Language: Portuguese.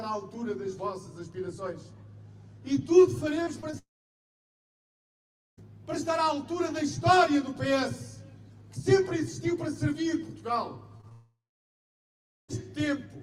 à altura das vossas aspirações. E tudo faremos para para estar à altura da história do PS, que sempre existiu para servir Portugal. neste tempo,